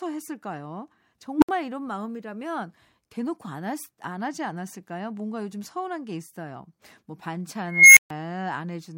했을까요? 정말 이런 마음이라면 대놓고 안, 하, 안 하지 않았을까요? 뭔가 요즘 서운한 게 있어요. 뭐 반찬을 잘 안